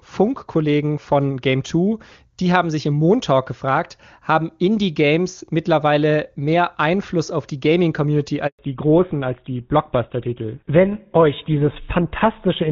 Funk-Kollegen von Game 2. Die haben sich im Moon gefragt, haben Indie-Games mittlerweile mehr Einfluss auf die Gaming-Community als die großen, als die Blockbuster-Titel? Wenn euch dieses fantastische